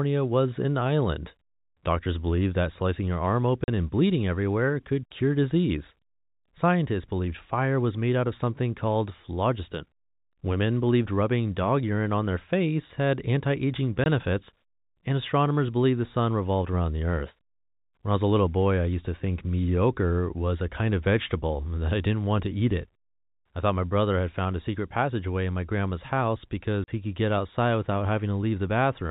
was an island Doctors believed that slicing your arm open and bleeding everywhere could cure disease. Scientists believed fire was made out of something called phlogiston. Women believed rubbing dog urine on their face had anti aging benefits, and astronomers believed the sun revolved around the earth. When I was a little boy, I used to think mediocre was a kind of vegetable and that I didn't want to eat it. I thought my brother had found a secret passageway in my grandma's house because he could get outside without having to leave the bathroom.